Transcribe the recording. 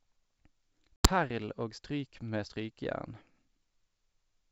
Perl, og stryk med strykejern.